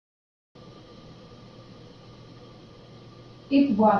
It was